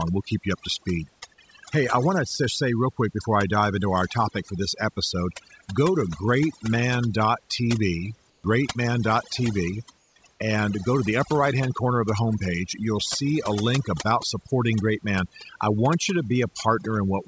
We'll keep you up to speed. Hey, I want to say real quick before I dive into our topic for this episode go to greatman.tv, greatman.tv, and go to the upper right hand corner of the homepage. You'll see a link about supporting Great Man. I want you to be a partner in what